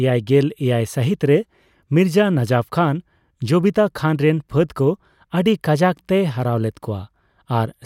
ᱮᱭᱟᱭᱜᱮᱞ ᱮᱭᱟᱭ ᱥᱟᱹᱦᱤᱛ ᱨᱮ ᱢᱤᱨᱡᱟ ᱱᱟᱡᱟᱯᱷ ᱠᱷᱟᱱ ᱡᱚᱵᱤᱛᱟ ᱠᱷᱟᱱ ᱨᱮᱱ ᱯᱷᱟᱹᱫᱽ ᱠᱚ ᱟᱹᱰᱤ ᱠᱟᱡᱟᱠ ᱛᱮᱭ ᱦᱟᱨᱟᱣ ᱞᱮᱫ ᱠᱚᱣᱟ ᱟᱨ